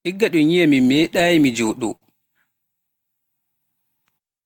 igga ɗum yiia mi medaayi me jooɗo,